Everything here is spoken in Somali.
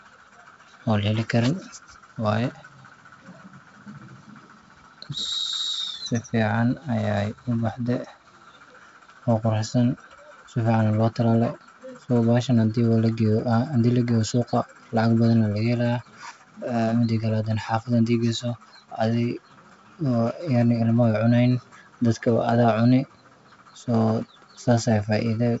oo la heli karo. Si fiican ayey u baxday oo quruxsan, si fiican ayaa loo tallaalay. Bahashan haddii la geeyo suuqa lacag badan ayaa laga helayaa. Xaafadda hadda geyso, dad iyo ilmaha way cunayaan. Sidaas ayay faa’iido